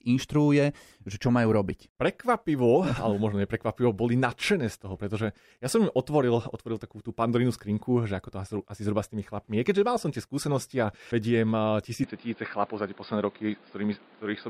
inštruuje, že čo majú robiť. Prekvapivo, alebo možno neprekvapivo, boli nadšené z toho, pretože ja som im otvoril, otvoril takú tú pandorínu skrinku, že ako to asi zhruba s tými chlapmi je, keďže mal som tie skúsenosti a vediem tisíce, tisíce chlapov za tie posledné roky, s ktorými, ktorých som